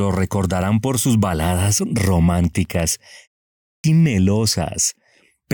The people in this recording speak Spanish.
lo recordarán por sus baladas románticas, casi melosas,